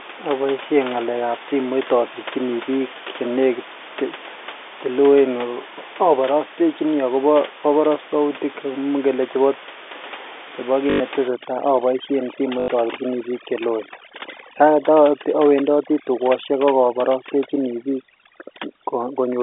Oboishen ngalek ab simoit obirchinii bik chenekiten cheloe ako oborostechinii akobo kobostoutik chekokimoi inkele chebo chebo kinetesetai oboishen simoit obirchinii bik cheloen, sait age owendotii tukoshek ak oborostechinii bik ko konyor